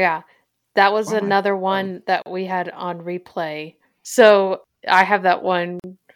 Yeah, that was oh another one that we had on replay. So I have that one